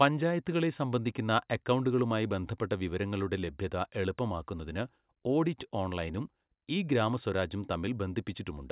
പഞ്ചായത്തുകളെ സംബന്ധിക്കുന്ന അക്കൗണ്ടുകളുമായി ബന്ധപ്പെട്ട വിവരങ്ങളുടെ ലഭ്യത എളുപ്പമാക്കുന്നതിന് ഓഡിറ്റ് ഓൺലൈനും ഇ ഗ്രാമസ്വരാജും തമ്മിൽ ബന്ധിപ്പിച്ചിട്ടുമുണ്ട്.